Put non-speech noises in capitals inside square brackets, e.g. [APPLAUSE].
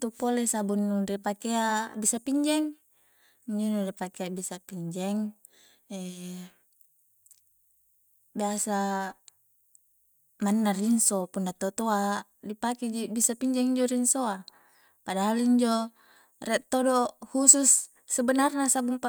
pole sabung nu ri pakea a'bissa pinjeng injo nu ri pakea a'bissa pinjeng [HESITATION] biasa manna rinso punna to toa ri pake ji a'bissa pinjeng injo rinsoa padahal injo rie todo husus sebenarna sabung